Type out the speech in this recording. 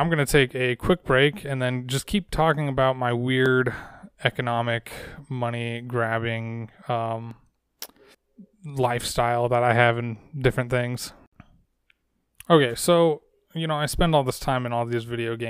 I'm gonna take a quick break and then just keep talking about my weird economic money grabbing um lifestyle that I have in different things. Okay, so you know, I spend all this time in all these video